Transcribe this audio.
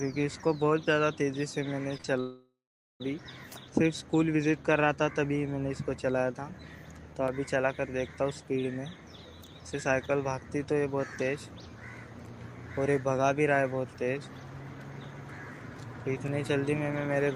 क्योंकि इसको बहुत ज़्यादा तेज़ी से मैंने चलाया कभी सिर्फ स्कूल विज़िट कर रहा था तभी मैंने इसको चलाया था तो अभी चला कर देखता हूँ स्पीड में इसे साइकिल भागती तो ये बहुत तेज़ और ये भगा भी रहा है बहुत तेज़ तो इतनी जल्दी में मैं मेरे